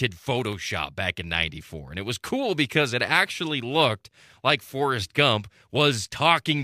Photoshop back in 94, and it was cool because it actually looked like Forrest Gump was talking